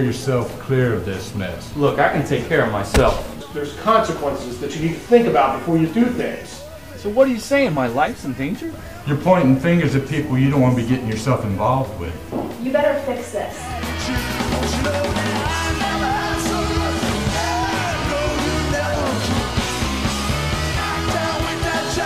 yourself clear of this mess. Look, I can take care of myself. There's consequences that you need to think about before you do things. So what are you saying? My life's in danger? You're pointing fingers at people you don't want to be getting yourself involved with. You better fix this.